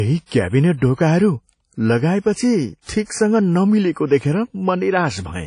केही क्याबिनेट ढोकाहरू लगाएपछि ठिकसँग नमिलेको देखेर म निराश भएँ।